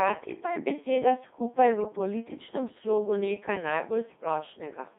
Hkrati pa je beseda skupaj v političnem sloganu nekaj najbolj splošnega.